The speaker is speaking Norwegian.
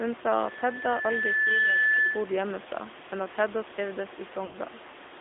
Hun sa at Hedda aldri tidligere hadde bodd hjemmefra, men at Hedda trivdes i Sogndal.